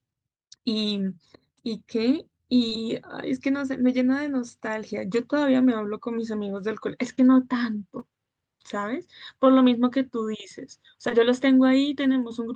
y, ¿y qué? Y ay, es que no sé, me llena de nostalgia. Yo todavía me hablo con mis amigos del colegio, es que no tanto, ¿sabes? Por lo mismo que tú dices. O sea, yo los tengo ahí, tenemos un